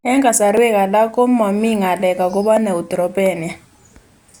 Eng' kasarwek alak ko mami ng'alek akopo neutropenia